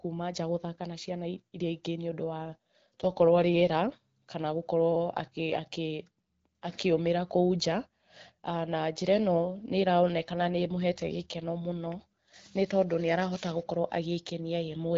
kuuma nja gũthaka na ciana iria ingĩ nĩ ũndũ wa tokorwo rĩera, kana gũkorwo akĩũmĩra kũu nja, na njĩra nĩ ĩronekana nĩ ĩmũhete gĩkeno mũno nĩ tondũ nĩ arahota gũkorwo agĩĩkenia ye